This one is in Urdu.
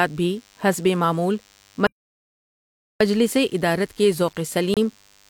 بھی حسب معمول مجلس ادارت کے ذوق سلیم